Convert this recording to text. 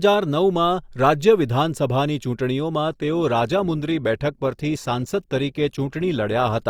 હજાર નવમાં, રાજ્ય વિધાનસભાની ચૂંટણીઓમાં તેઓ રાજામુંદ્રી બેઠક પરથી સાંસદ તરીકે ચૂંટણી લડ્યા હતા